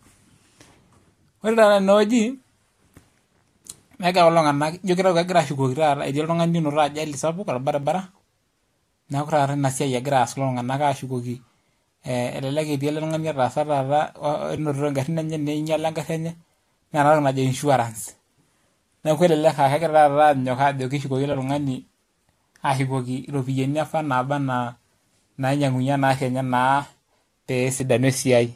.ore teneweji ijo kitayu etii oltungani onoto ajali sapuk torbaribara, elelek etii eletungani otaasa taata neinyala engari enye, naa enatoki najo insurance. Neeku elelek aa kegira anyok ajo kishukoki ele tungani ashukoki ropiyiani apa naaba anaa nainyangunyie enari enye naa pee esidanu esiai.